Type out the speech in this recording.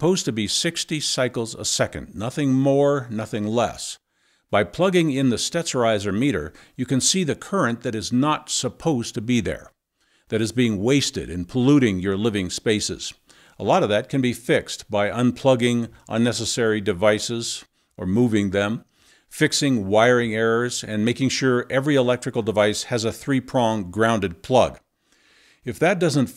supposed to be 60 cycles a second, nothing more, nothing less. By plugging in the stetzerizer meter, you can see the current that is not supposed to be there, that is being wasted and polluting your living spaces. A lot of that can be fixed by unplugging unnecessary devices or moving them, fixing wiring errors, and making sure every electrical device has a three-prong grounded plug. If that doesn't